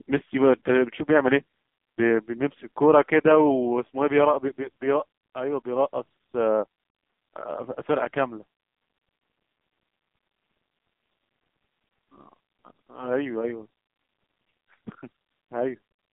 ميسي بقى انت بتشوف بيعمل ايه بي- بي- بيمسك كورة كده واسمه ايه بيرق بي- بي- بيرق ايوه بيرقص آه، فرقة كاملة آه، ايوه ايوه ايوه